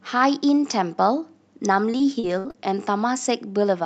Hai Inn Temple Namly Hill and Temasek Boulevard